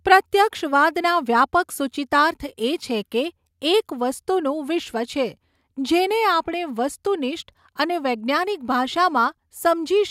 પ્રત્યક્ષવાદના વ્યાપક સૂચિતાર્થ એ છે કે એક વસ્તુનું વિશ્વ છે, જેને આપણે વસ્તુનિષ્ઠ અને વૈજ્ઞાનિક ભાષામાં સમજી